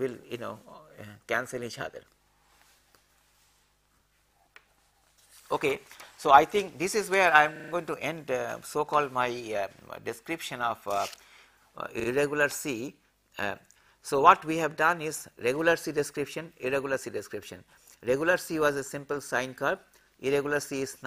will, you know, cancel each other. Okay, so, I think this is where I am going to end uh, so called my uh, description of uh, uh irregular sea. Uh, so, what we have done is regular sea description, irregular sea description. Regular sea was a simple sine curve, irregular sea is